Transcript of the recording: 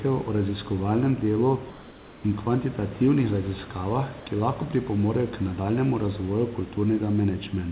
o raziskovalnem delu in kvantitativnih raziskavah, ki lahko pripomorejo k nadaljnjemu razvoju kulturnega menedžmenta.